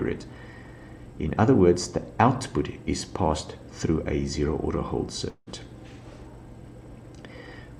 period. In other words, the output is passed through a zero-order hold circuit